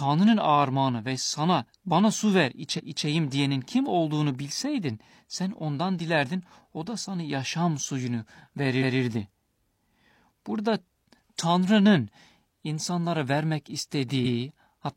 Tanrı'nın armağanı ve sana bana su ver içeyim diyenin kim olduğunu bilseydin sen ondan dilerdin o da sana yaşam suyunu verirdi. Burada Tanrı'nın insanlara vermek istediği hatta